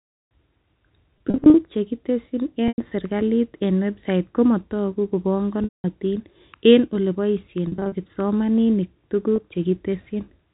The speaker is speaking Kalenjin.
Tuguk chekitesyi shirikait eng website komatoku kobanganatin eng oleboishendoi kipsomanink tuguk chekitesyi